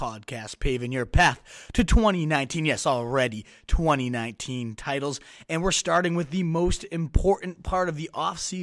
podcast paving your path to 2019. Yes, already 2019 titles. And we're starting with the most important part of the offseason